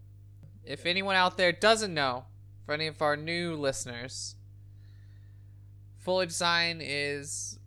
If anyone out there doesn't know, for any of our new listeners, Foley design is